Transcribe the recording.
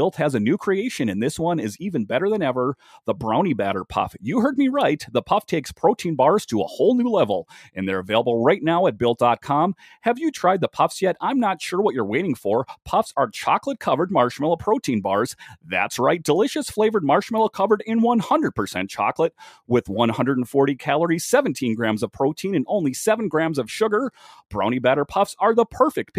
Built has a new creation, and this one is even better than ever the brownie batter puff. You heard me right. The puff takes protein bars to a whole new level, and they're available right now at built.com. Have you tried the puffs yet? I'm not sure what you're waiting for. Puffs are chocolate covered marshmallow protein bars. That's right, delicious flavored marshmallow covered in 100% chocolate with 140 calories, 17 grams of protein, and only 7 grams of sugar. Brownie batter puffs are the perfect